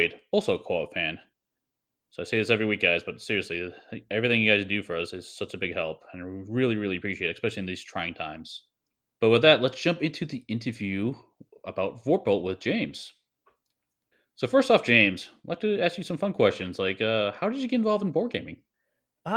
also co op fan. So I say this every week, guys, but seriously, everything you guys do for us is such a big help, and we really, really appreciate it, especially in these trying times. But with that, let's jump into the interview about Vorpal with James. So first off, James, I'd like to ask you some fun questions, like uh, how did you get involved in board gaming?